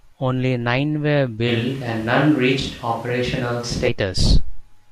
Only nine were built and none reached operational status.